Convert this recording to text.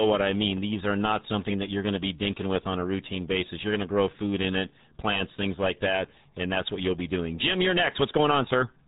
what I mean. These are not something that you're going to be dinking with on a routine basis. You're going to grow food in it, plants, things like that, and that's what you'll be doing. Jim, you're next. What's going on, sir?